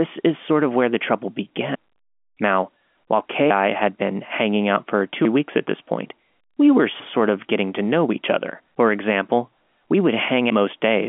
This is sort of where the trouble began. Now, while Kay I had been hanging out for two weeks at this point, we were still sort of getting to know each other. For example, we would hang most days,